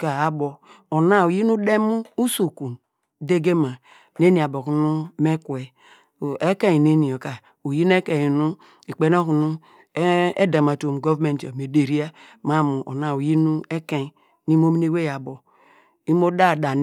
ka abo, ona oyin udem usokun degema nu eni abo okunu me kwe, ekein neni yor ka oyin ekem nu ikpeiný okunu ehu edam atum govument yor me deri mam mu ona oyin ekein nu imo- mini ewey abo, imo da, da-